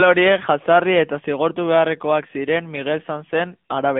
horiek jazarri eta zigortu beharrekoak ziren Miguel Sanzen arabera.